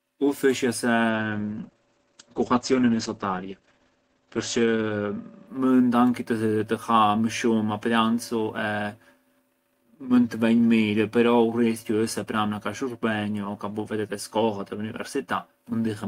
U thëshja se kuhacjonën e sotarja përçë mënd anki të ha më shumë a pranzu e mënd venjë mirë però u rischiu ë se pranë na ka shurbenj o ka vete te skolla o te l’università mënd ndihem